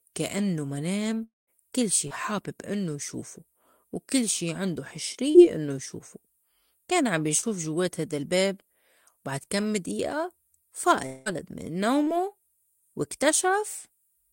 كأنّو منام كل شي حابب إنّو يشوفو وكل شي عندوا حِشريّة إنّو يشوفو كان عم بي شوف جوّات هيدا الباب، وبعد كم دقيقة فاق الولد من نومو واكتشف